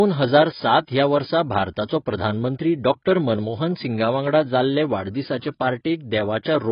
दोन हजार सात ह्या वर्सा भारताचो प्रधानमंत्री डॉ. मनमोहन सिंगावांगडा जाल्ले वाडदिसाचे पार्टेक देवाच्या